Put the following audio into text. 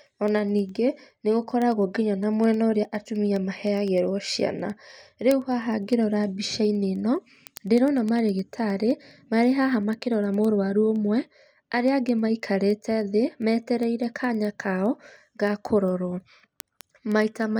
Ona ningĩ nĩ gũkoragwo nginya na mwena ũrĩa atumia maheagĩrwo ciana. Rĩu haha ngĩrora mbica-inĩ ĩno, ndĩrona marĩgĩtarĩ, marĩ haha makĩrora mũrũaru ũmwe arĩa angĩ maikarĩte thĩ metereire kaanya kaoo ga gũkororwo. Maita